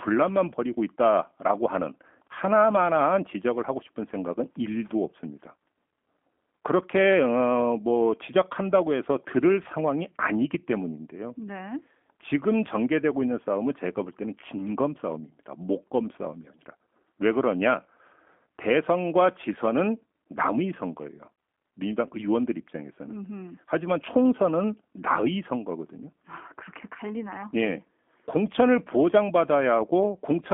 분란만 벌이고 있다라고 하는 하나마나한 지적을 하고 싶은 생각은 1도 없습니다. 그렇게 어, 뭐 지적한다고 해서 들을 상황이 아니기 때문인데요. 네. 지금 전개되고 있는 싸움은 제가 볼 때는 진검 싸움입니다. 목검 싸움이 아니라. 왜 그러냐? 대선과 지선은 남의 선거예요. 민주당 의원들 입장에서는. 음흠. 하지만 총선은 나의 선거거든요. 아, 그렇게 갈리나요? 예. 공천을 보장받아야 하고 공천을